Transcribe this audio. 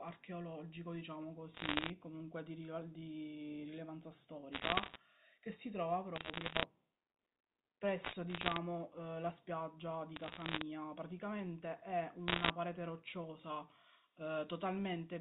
archeologico, diciamo così, comunque di rival- di rilevanza storica, che si trova proprio presso, diciamo, eh, la spiaggia di casa mia. Praticamente è una parete rocciosa, eh, totalmente